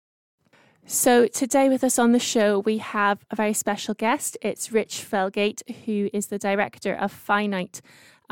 So, today with us on the show, we have a very special guest. It's Rich Felgate, who is the director of Finite,